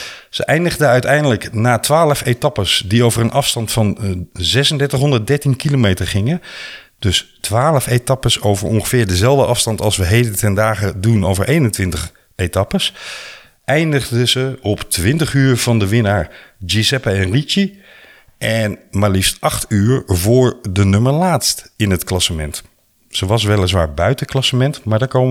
Ze eindigden uiteindelijk na 12 etappes die over een afstand van 3613 eh, kilometer gingen. Dus 12 etappes over ongeveer dezelfde afstand als we heden ten dagen doen over 21 etappes. Eindigden ze op 20 uur van de winnaar Giuseppe Enrici. En maar liefst 8 uur voor de nummer laatst in het klassement. Ze was weliswaar buiten klassement, maar daar komen